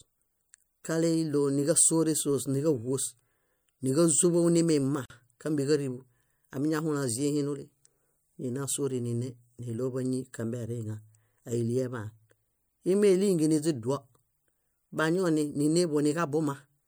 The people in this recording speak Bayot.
Káleulo níġasooresóos níġahuos, níġazuḃou nimimma kámbeġariḃu. Amiñahũlõ áĵee hinuli, nina sóorinine niɭo báñi kámbe eriiŋa, áalieḃaan. Ímelinge niźiduo, bañuo niġabuma.